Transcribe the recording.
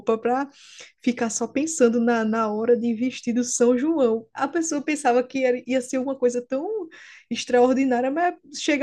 para ficar só pensando na, na hora de vestir do São João. A pessoa pensava que era- ia ser uma coisa tão extraordinária, mas chegava